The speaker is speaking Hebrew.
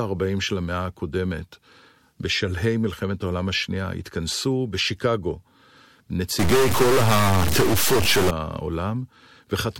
ה-40 של המאה הקודמת, בשלהי מלחמת העולם השנייה, התכנסו בשיקגו נציגי כל התעופות של העולם, וחתמו